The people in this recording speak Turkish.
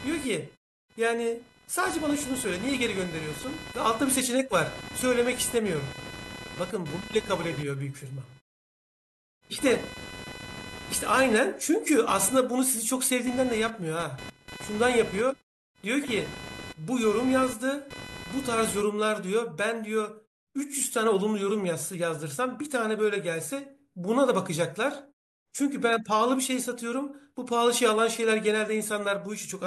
Diyor ki yani sadece bana şunu söyle. Niye geri gönderiyorsun? Ve altta bir seçenek var. Söylemek istemiyorum. Bakın bunu bile kabul ediyor büyük firma. İşte işte aynen. Çünkü aslında bunu sizi çok sevdiğinden de yapmıyor ha. Şundan yapıyor. Diyor ki bu yorum yazdı. Bu tarz yorumlar diyor. Ben diyor 300 tane olumlu yorum yazsa, yazdırsam bir tane böyle gelse buna da bakacaklar. Çünkü ben pahalı bir şey satıyorum. Bu pahalı şey alan şeyler genelde insanlar bu işi çok